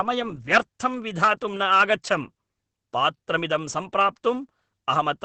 समयं व्यर्थं विधातुं न आगच्छम्! पात्रमिदं सम्प्राप्तुम् अहम्